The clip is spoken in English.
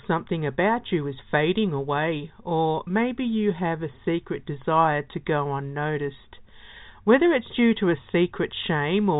something about you is fading away, or maybe you have a secret desire to go unnoticed. Whether it's due to a secret shame or